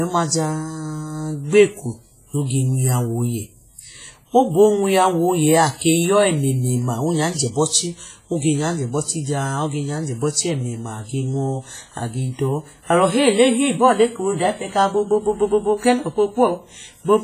ọma ja-a-a gbeko noge nwiyawuoyẹ, ogbo nwiyamu oyẹ a ake yọ ẹmẹma onyanjẹ bọche, oge nyanjẹ bọchi oge nyanyẹ bọchi enẹma abi nwọ abi dọ, alo hiyi alọ heyi bọ kodayipẹ ka bobobobo kẹnọ ko kwowu,